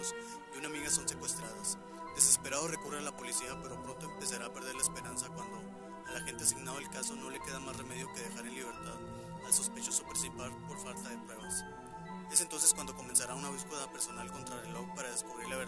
y una amiga son secuestradas. Desesperado recurre a la policía, pero pronto empezará a perder la esperanza cuando al agente asignado el caso no le queda más remedio que dejar en libertad al sospechoso principal por falta de pruebas. Es entonces cuando comenzará una búsqueda personal contra el reloj para descubrir la